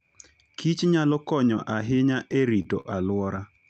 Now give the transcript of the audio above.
kich nyalo konyo ahinya e rito alwora.